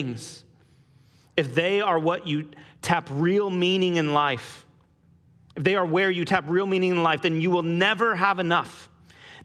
things, if they are what you tap real meaning in life, if they are where you tap real meaning in life, then you will never have enough,